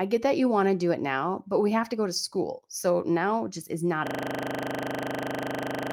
I get that you want to do it now, but we have to go to school. So now just is not